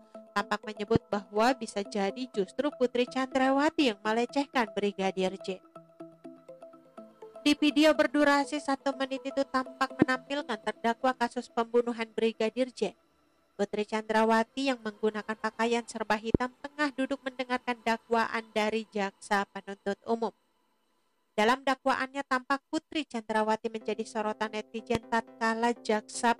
tampak menyebut bahwa bisa jadi justru Putri Chandrawati yang melecehkan Brigadir J. Di video berdurasi satu menit itu tampak menampilkan terdakwa kasus pembunuhan Brigadir J Putri Chandrawati yang menggunakan pakaian serba hitam tengah duduk mendengarkan dakwaan dari jaksa penuntut umum. Dalam dakwaannya tampak Putri Chandrawati menjadi sorotan netizen tatkala jaksa